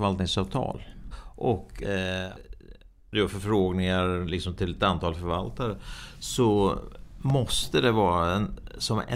förvaltningsavtal och eh, gör förfrågningar liksom till ett antal förvaltare så måste det vara en, som